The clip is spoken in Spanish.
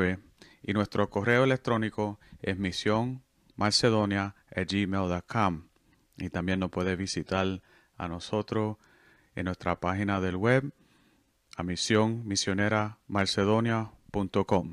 y nuestro correo electrónico es misión gmail.com y también nos puede visitar a nosotros en nuestra página del web a misión